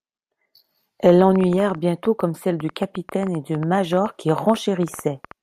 Elles l'ennuyèrent bientôt comme celles du capitaine et du major qui renchérissaient.